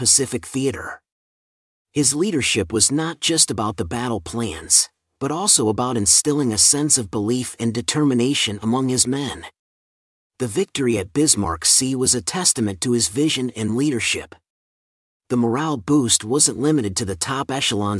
Pacific theater. His leadership was not just about the battle plans, but also about instilling a sense of belief and determination among his men. The victory at Bismarck Sea was a testament to his vision and leadership. The morale boost wasn't limited to the top echelons